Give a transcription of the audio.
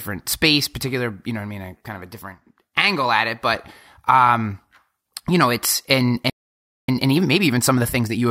different space, particular, you know what I mean, a kind of a different angle at it, but um, you know it's and and and even maybe even some of the things that you